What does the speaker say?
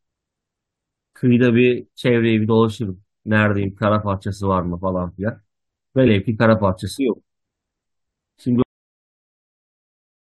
Kıyıda bir çevreyi bir dolaşırım. Neredeyim? Kara parçası var mı falan filan. Velev ki kara parçası yok. Şimdi